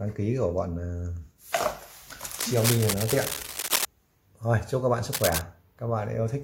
đăng ký của bọn ờ, Xiaomi là nó tiện rồi chúc các bạn sức khỏe các bạn yêu thích